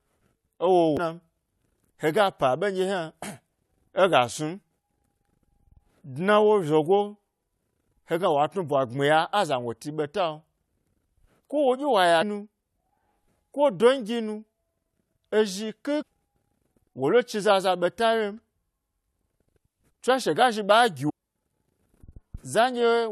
ewo wo nam, hega pa ɓe nɗye hna, ega snum, dna wo zogo hegna wa tnu bwa gbmi ya e azangoti ɓeta kowoɗye wa ayya nu ku don ginu ezhi ƙhi wole, chi zaza ɓeta yem, tswashe ga zhi ɓa giwo za nɗye